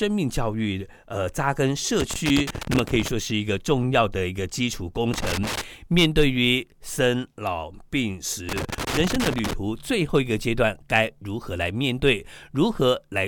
命教育，呃，扎根社区，那么可以说是一个重要的一个基础工程。面对于生老病死，人生的旅途最后一个阶段，该如何来面对？如何来